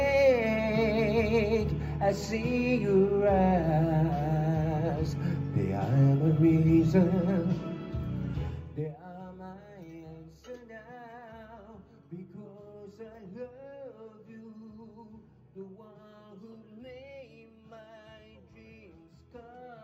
wake, I see your eyes. They are reason they are my answer now Because I love you The one who made my dreams come